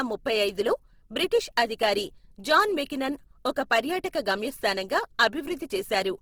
ముప్పైఐదులో British అధికారి John Mackinnon ఒక పర్యాటక గమ్యస్థానంగా అభివృద్ధి చేశారు.